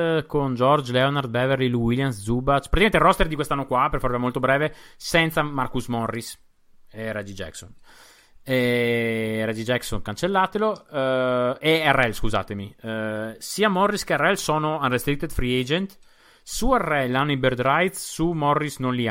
eh, con George, Leonard, Beverly, Lou Williams, Zubac. Praticamente il roster di quest'anno qua, per farla molto breve, senza Marcus Morris e Reggie Jackson. E Reggie Jackson, cancellatelo. Uh, e RL, scusatemi. Uh, sia Morris che RL sono unrestricted free agent su Arrel hanno i bird rights, su Morris non li